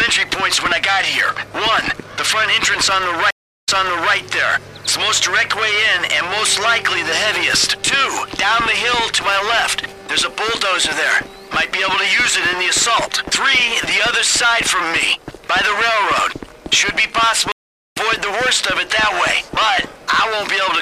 entry points when I got here. One, the front entrance on the right there. It's the most direct way in and most likely the heaviest. Two, down the hill to my left. There's a bulldozer there. Might be able to use it in the assault. Three, the other side from me, by the railroad. Should be possible avoid the worst of it that way, but I won't be able to